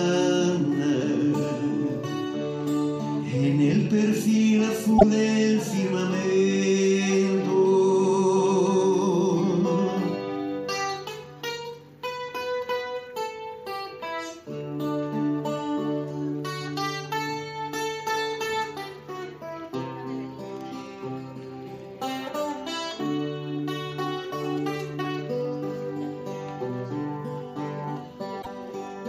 ventana. En el perfil azul del firmamento